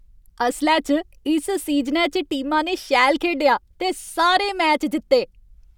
असलै च, इस सीजनै च टीमा ने शैल खेढेआ ते सारे मैच जित्ते।